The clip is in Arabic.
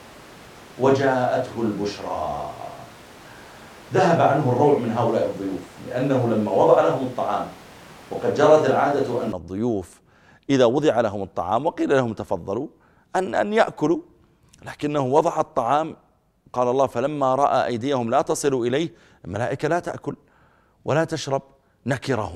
وجاءته البشرى ذهب عنه الروع من هؤلاء الضيوف لأنه لما وضع لهم الطعام وقد جرت العادة أن الضيوف إذا وضع لهم الطعام وقيل لهم تفضلوا أن أن يأكلوا لكنه وضع الطعام قال الله فلما رأى أيديهم لا تصل إليه الملائكة لا تأكل ولا تشرب نكرهم